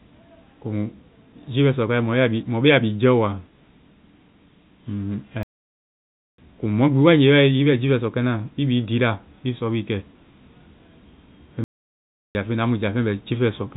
Komu jiifɛ sɔkɛ, mɔ be a bi jɛwo a. Ŋ Komu mɔ gbi wae nge i bɛ jiifɛ sɔkɛ na, i bi i di la i sɔ bi kɛ. Bɛma jáafeŋ la. Amu jáafeŋ bɛ jiifɛ sɔkɛɔ.